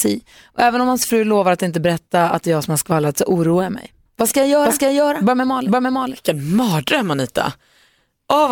sig i. Och även om hans fru lovar att inte berätta att det är jag som har skvallrat så oroar jag mig. Vad ska jag göra? Börja med Malin. Vilken mardröm Anita. Åh, oh,